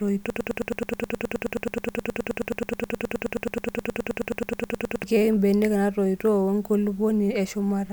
naatoito, oorkiek, mbenek naatoito, wenkulupuoni eshumata.